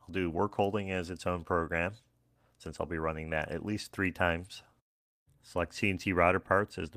I'll do work holding as its own program, since I'll be running that at least three times. Select CNC router parts as the